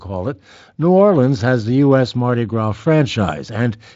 call it, New Orleans has the U.S. Mardi Gras franchise, and